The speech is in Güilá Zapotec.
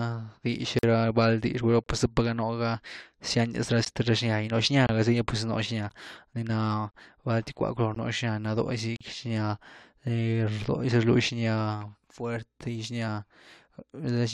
dix ra badl dix rgwy raba pues zëpa ga nú zyaniaz ra xnýa gy, lo xnya gazy gy pues nú xnya ni na balty cwa color, nú xnya ni na dogyzy xnyá, doyzy rlwy xnya, fuertgy xnya, za